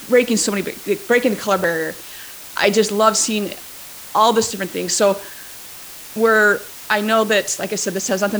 breaking so many, breaking the color barrier. I just love seeing all this different things. So we're, I know that, like I said, this has nothing